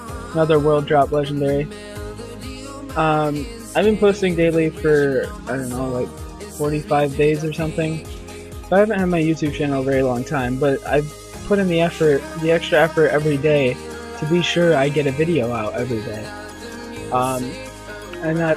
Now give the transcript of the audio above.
another world drop legendary um, I've been posting daily for I don't know like 45 days or something so I haven't had my YouTube channel a very long time but I've put in the effort the extra effort every day to be sure I get a video out every day um, and that's